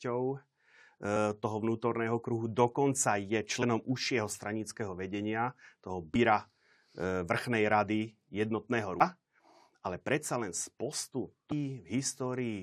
uh, E, toho vnútorného kruhu, dokonca je členom užšieho stranického vedenia, toho Byra e, vrchnej rady jednotného Ruska, ale predsa len z postu, prvý v histórii